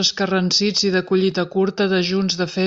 escarransits i de collita curta dejuns de fem